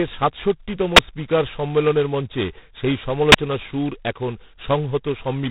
সাতষট্টিতম speaker সম্মেলনের মঞ্চে সেই সমালোচনার সুর এখন সংহত সম্মিলিত